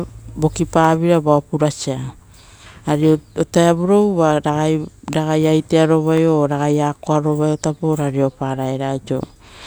vokipavira vao purasa. Ari otaevurovu ovutarovu uva ragai, ragai atearovaio. akoarovaio tapo ora reoparaera oiso